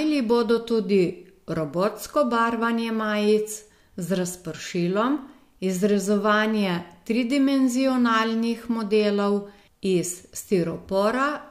bodo tudi robotsko barvanje majic z razpršilom, izrezovanje tridimenzionalnih modelov iz stiropora